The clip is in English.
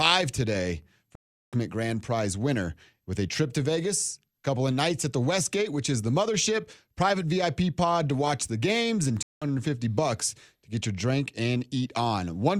five today for ultimate grand prize winner with a trip to Vegas, a couple of nights at the Westgate, which is the mothership, private VIP pod to watch the games, and 250 bucks Get your drink and eat on. 1